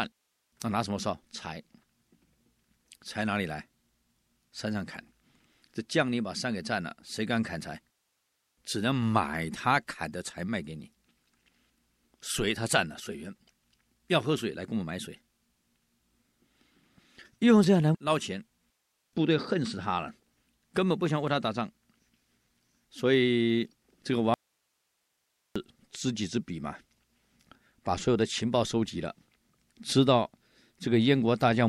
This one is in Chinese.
那拿什么烧？柴，柴哪里来？山上砍。这将领把山给占了，谁敢砍柴？只能买他砍的柴卖给你。水他占了水源，要喝水来，给我们买水。用这样来捞钱，部队恨死他了，根本不想为他打仗。所以这个王势，知己知彼嘛，把所有的情报收集了。知道这个燕国大将